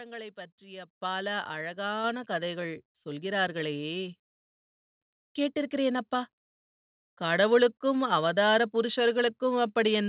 பற்றிய பல அழகான கதைகள் சொல்கிறார்களே கேட்டிருக்கிறேனப்பா கடவுளுக்கும் அவதார புருஷர்களுக்கும் அப்படியென்றால்